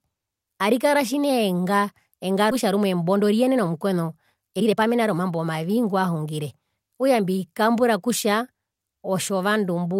arikana tjina enga okutja rumwe embo ndo omukwenu erizepa mena romambo mavi ngwahungire okutja mbikambura kutja otjovandu